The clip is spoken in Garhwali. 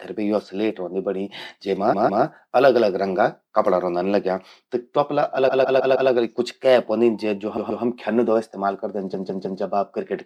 एथर बे यो स्लेट रौंदि बण्यिं, जेमा अलग-अलग रंगा कपड़ा रौंदन लग्यां। त ट्वोपला अलग-अलग..कुछ कैप व्हंदिन, ज्वो हम ख्यन्न दो इस्तेमाल करदन। जब आप क्रिकेट